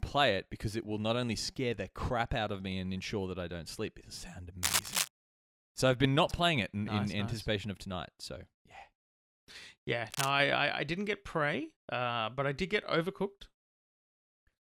play it because it will not only scare the crap out of me and ensure that I don't sleep, it'll sound amazing. So I've been not playing it in, nice, in nice. anticipation of tonight. So yeah. Yeah. No, I, I, I didn't get Prey, uh, but I did get Overcooked.